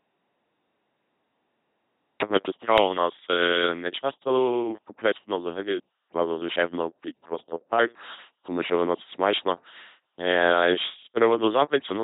конкретно під страву у нас е, не часто купляють вино, взагалі Ну, зазвичай воно п'ють просто так, тому що воно це смачно. Е, з приводу запитів, ну